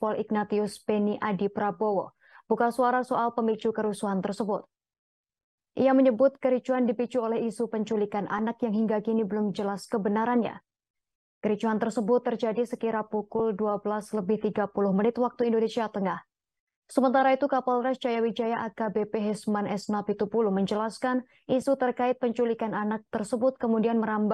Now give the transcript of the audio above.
Pol Ignatius Beni Adi Prabowo buka suara soal pemicu kerusuhan tersebut. Ia menyebut kericuan dipicu oleh isu penculikan anak yang hingga kini belum jelas kebenarannya Kericuhan tersebut terjadi sekira pukul 12 lebih 30 menit waktu Indonesia Tengah. Sementara itu, Kapolres Jayawijaya AKBP Hesman S. Napitupulu menjelaskan isu terkait penculikan anak tersebut kemudian merambah